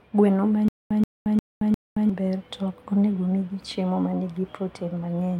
Gweno ma maber to ok onego omigi chiemo ma nigi protein mang'eny